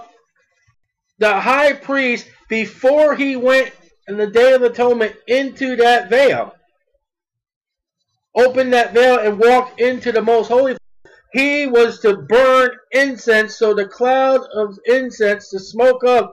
the high priest, before he went in the Day of Atonement into that veil, opened that veil and walked into the most holy he was to burn incense so the cloud of incense, the smoke of,